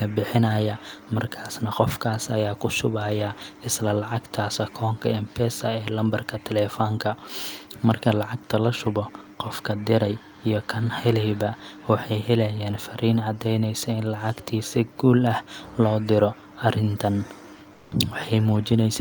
bixinaya, markaasna qofkaas ayaa ku shubaya isla lacagtaas akoonka M-Pesa ee lambarka taleefanka. Marka lacagta la shubo, qofka diray iyo kan helayba waxay helayaan fariin caddeyneysa in lacagtii si guul ah loo diro. Arrintan waxay muujinaysaa